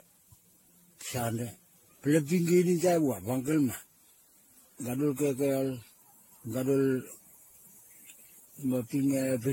sande peleng ping gening tai bua bangkel ma ganuol kekeol, ganuol mapinge